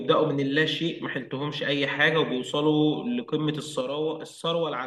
بيبدأوا من اللا شيء ما حلتهمش أي حاجة وبيوصلوا لقمة الثروة الثروة